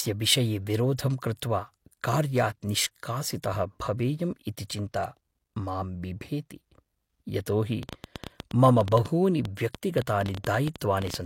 विषये विरोधं कृत्वा कार्यात् निष्कासितः भवेयम् इति चिन्ता मां बिभेति, यतो हि मम बहूनि व्यक्तिगतानि दायित्वानि सन्ति।